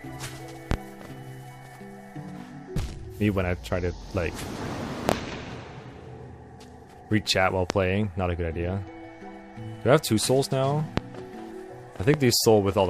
Me when I try to, like, read chat while playing. Not a good idea. Do I have two souls now? I think these soul with all the